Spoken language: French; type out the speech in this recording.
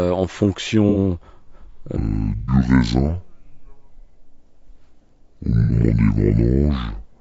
en fonction euh, du raisin au moment des vendanges,